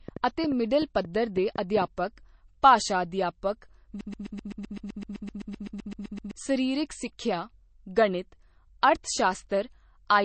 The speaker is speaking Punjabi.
ਅਤੇ ਮਿਡਲ ਪੱਧਰ ਦੇ ਅਧਿਆਪਕ, ਭਾਸ਼ਾ ਅਧਿਆਪਕ, ਸਰੀਰਕ ਸਿੱਖਿਆ, ਗਣਿਤ, ਅਰਥ ਸ਼ਾਸਤਰ,